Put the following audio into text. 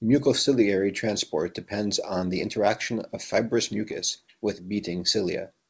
Mucociliary transport depends on the interaction of fibrous mucus with beating cilia.